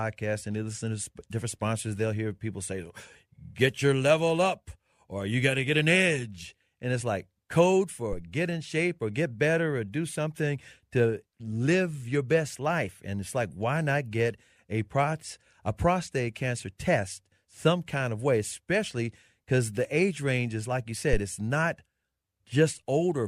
podcast and they listen to different sponsors, they'll hear people say, "Get your level up," or "You got to get an edge," and it's like code for get in shape or get better or do something to live your best life. And it's like, why not get a prots a prostate cancer test some kind of way, especially because the age range is like you said, it's not just older